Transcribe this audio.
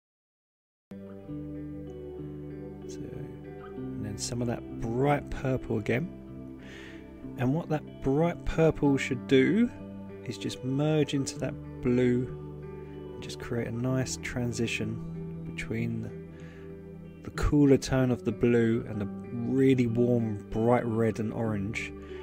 so and then some of that bright purple again and what that bright purple should do is just merge into that blue just create a nice transition between the, cooler tone of the blue and the really warm bright red and orange and